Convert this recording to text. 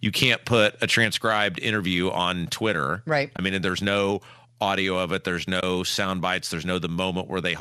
you can't put a transcribed interview on Twitter. Right. I mean, there's no audio of it, there's no sound bites, there's no the moment where they